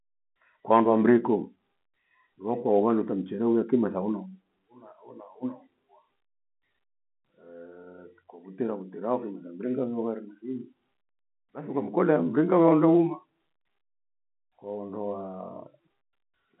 Kwaondoa mriko, rua kwa uvandu uta mchere huya kimetha vono huna- huna hungua kwakutira kutira ukemtha mringa holevarithinyi, bathi kwavukola mringa ule waunde uma. Kwaondoa